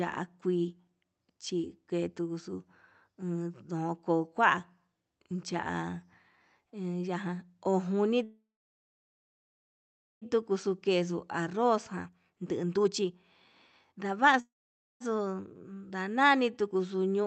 nda'a kuii chi ketuxu, uun ndoko kua cha'a ya'á juni kutu kexuu arroz jan nden nduchi navxu ndantukuxu ñani